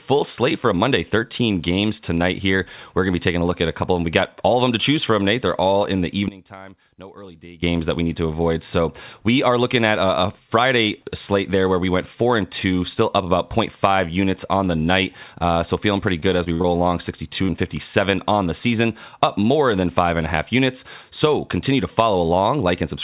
full slate for a Monday. 13 games tonight here. We're going to be taking a look at a couple and We got all of them to choose from, Nate. They're all in the evening time. No early day games that we need to avoid. So we are looking at a, a Friday slate there where we went four and two, still up about 0.5 units on the night. Uh, so feeling pretty good as we roll along 62 and 57 on the season, up more than five and a half units. So continue to follow along, like, and